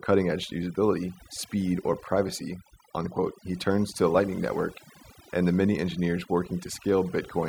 cutting edge usability, speed, or privacy unquote, he turns to Lightning Network and the many engineers working to scale Bitcoin